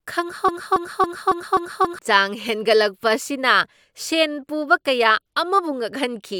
ꯈꯪꯍꯧꯗꯅ ꯆꯥꯡ ꯍꯦꯟꯒꯠꯂꯛꯄ ꯑꯁꯤꯅ ꯁꯦꯟ ꯄꯨꯕ ꯀꯌꯥ ꯑꯃꯕꯨ ꯉꯛꯍꯟꯈꯤ꯫